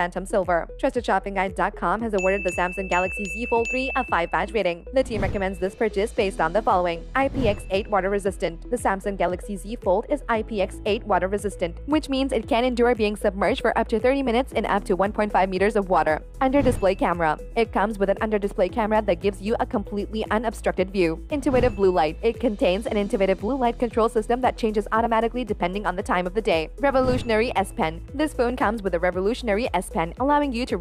Phantom Silver. TrustedShoppingGuide.com has awarded the Samsung Galaxy Z Fold 3 a 5-badge rating. The team recommends this purchase based on the following. IPX8 water resistant. The Samsung Galaxy Z Fold is IPX8 water resistant, which means it can endure being submerged for up to 30 minutes in up to 1.5 meters of water. Under display camera. It comes with an under display camera that gives you a completely unobstructed view. Intuitive blue light. It contains an intuitive blue light control system that changes automatically depending on the time of the day. Revolutionary S Pen. This phone comes with a revolutionary S Pen, allowing you to